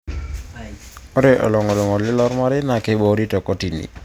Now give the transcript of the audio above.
Ore oloing'oling'oli loormarei naa keboori te kotini